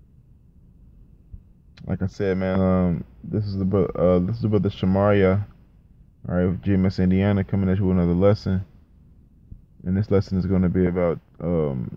like I said, man, um, this is the uh, this is the brother Shamaria, all right, GMS Indiana, coming at you with another lesson. And this lesson is going to be about um,